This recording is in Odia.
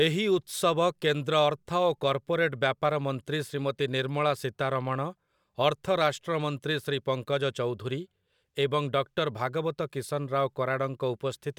ଏହି ଉତ୍ସବ କେନ୍ଦ୍ର ଅର୍ଥ ଓ କର୍ପୋରେଟ ବ୍ୟାପାର ମନ୍ତ୍ରୀ ଶ୍ରୀମତୀ ନିର୍ମଳା ସୀତାରମଣ, ଅର୍ଥ ରାଷ୍ଟ୍ର ମନ୍ତ୍ରୀ ଶ୍ରୀ ପଙ୍କଜ ଚୌଧୁରୀ ଏବଂ ଡକ୍ଟର ଭାଗବତ କିଶନରାଓ କରାଡଙ୍କ ଉପସ୍ଥିତିରେ